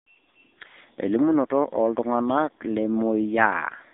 elimunoto ooltung'anak lememweyiaa